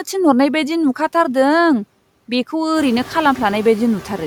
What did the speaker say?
थिनहरनाय बायदि नुखाथारदों, बेखौ ओरैनो खालामफ्लानाय बायदि नुथारो!